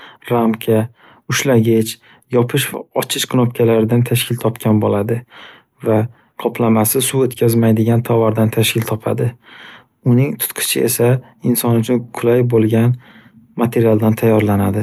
ramka, ushlagich yopish va ochish knopkalaridan tashkil topgan bo’ladi va qoplamasi suv o’tkazmaydigan tovardan tashkil topadi. Uning tutqichi esa insonlar uchun qulay bo’lgan materiyaldan tayyorlanadi.